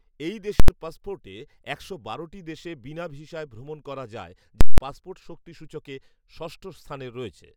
এই দেশের পাসপোর্টে একশো বারোটি দেশে বিনা ভিসায় ভ্রমণ করা যায়, পাসপোর্ট শক্তি সূচকে ষষ্ঠ স্থানে রয়েছে